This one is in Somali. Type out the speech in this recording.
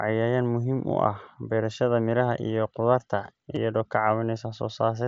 cayayaan muhiim u ah beerashada miraha iyo khudaarta iyadoo ka caawinaysa soo saarista